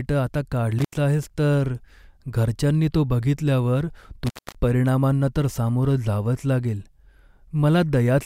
आता काढलीच आहेस तर, घरच्यांनी तो बघितल्यावर परिणामांना तर सामोरं जावंच लागेल. मला दयाच